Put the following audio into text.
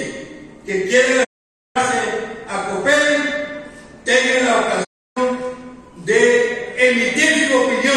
que quieren acercarse a COPEL tengan la ocasión de emitir su opinión